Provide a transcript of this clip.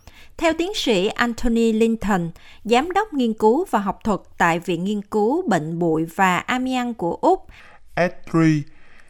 Theo tiến sĩ Anthony Linton, giám đốc nghiên cứu và học thuật tại Viện Nghiên cứu Bệnh bụi và Amian của Úc, ETRI,